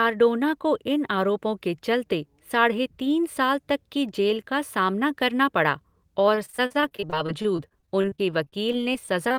Cardona को इन आरोपों के चलते साढ़े तीन साल तक की जेल का सामना करना पड़ा और सजा के बावजूद उनके वकील ने सजा